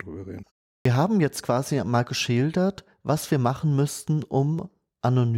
drüber reden. Wir haben jetzt quasi mal geschildert, was wir machen müssten, um anonym